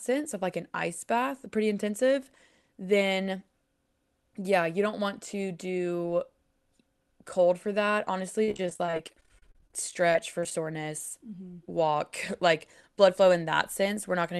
sense of like an ice bath, pretty intensive, then yeah, you don't want to do cold for that. Honestly, just like stretch for soreness, mm-hmm. walk, like blood flow in that sense. We're not going